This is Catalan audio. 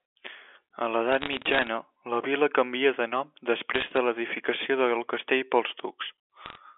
A l'edat mitjana, la vila canvia de nom després de l'edificació del castell pels ducs.